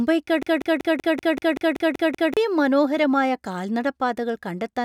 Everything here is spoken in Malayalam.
മുംബൈയ്ക്കടുത്തുള്ള ഇത്രയും മനോഹരമായ കാൽനട പാതകൾ കണ്ടെത്താൻ